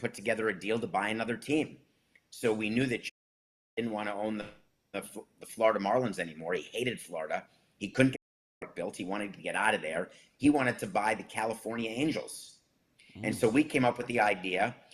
put together a deal to buy another team. So we knew that didn't want to own the, the, the Florida Marlins anymore. He hated Florida. He couldn't built. He wanted to get out of there. He wanted to buy the California Angels. Mm. And so we came up with the idea